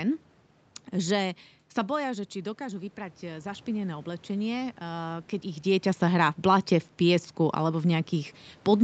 ten, že sa boja, že či dokážu vyprať e, zašpinené oblečenie, e, keď ich dieťa sa hrá v blate, v piesku alebo v nejakých